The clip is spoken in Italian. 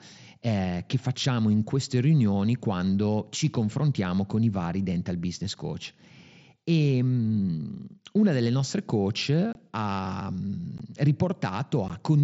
eh, che facciamo in queste riunioni quando ci confrontiamo con i vari dental business coach. E mm, una delle nostre coach ha mm, riportato, ha